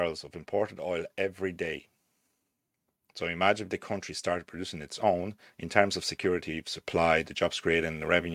barrels of imported oil every day. So imagine if the country started producing its own in terms of security of supply, the jobs created, and the revenue